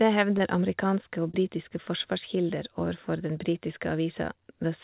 Det hevder amerikanske og britiske forsvarskilder overfor den britiske avisa The